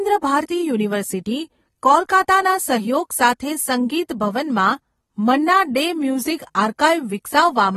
Bharati university, કોલકાતાના સહયોગ સાથે સંગીત ભવનમાં મન્ના ડે મ્યુઝિક આર્કાઇવ વિકસાવવામાં